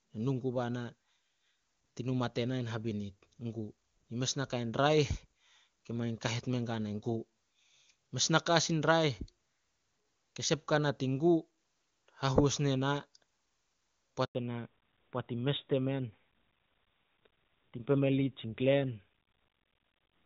Nu guba tin numa tena in habinit, in gu. Yi mes nakai raeh ke mangin kahet mengua nai gu. Mes naka as in raeh ke sep guana tin gu, hahuos nena poat poat in mes temen tin pemeli tsi tin klen